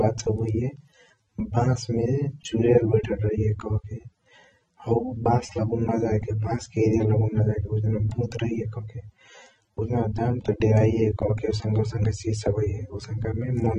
बात होइया कहके । बास मे चुड़ेल बैठाल रहाइए कहके हाऊ बास लागून न जायके बास के एरिया लागून न जायके कहके उजूना भूत रहैया कहके । उजना जाम त डेराइया कहके आउसनका आउंसका चीज सब रहैया आउसनका मन